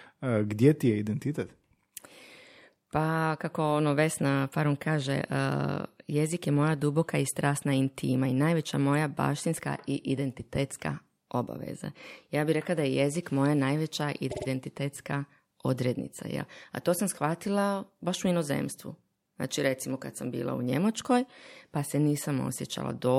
gdje ti je identitet? Pa kako ono Vesna Farun kaže, Jezik je moja duboka i strasna intima i najveća moja baštinska i identitetska obaveza. Ja bih rekla da je jezik moja najveća identitetska odrednica. Ja. A to sam shvatila baš u inozemstvu. Znači recimo kad sam bila u Njemačkoj pa se nisam osjećala